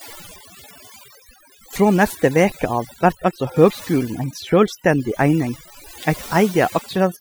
Frå neste veke av vert altså høgskulen ei sjølvstendig eining, eit eige aksjeselskap